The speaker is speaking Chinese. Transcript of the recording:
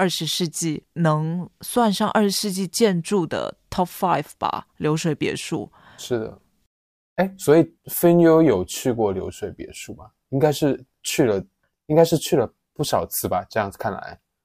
十世纪能算上二十世纪建筑的 Top Five 吧，流水别墅。是的，哎，所以 f 妞有去过流水别墅吗？应该是去了，应该是去了不少次吧。这样子看来。